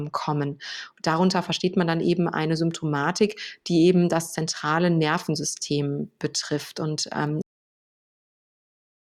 kommen. Darunter versteht man dann eben eine Symptomatik, die eben das zentrale Nervensystem betrifft. Und ähm,